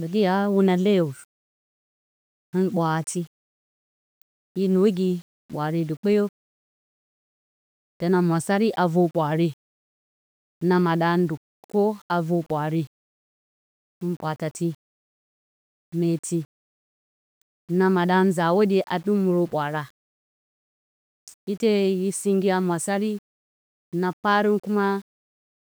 Ɓǝtɨ ya hwuna leyo, hɨn ɓwaarati. Yǝ nuwogi ɓwaare dɨ kpeyo, tǝna mwasari a vor ɓwaare, na maɗǝ a nduko a vor ɓwaare. Hɨn ɓwatati, meeti, na maɗǝ a nza hwoɗye a ɗɨm murǝ ɓwaara. Ite yǝ sɨngi a mwasari, na parǝn